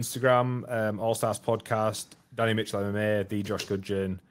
Instagram, um, All Stars Podcast, Danny Mitchell MMA, The Josh Gudgeon.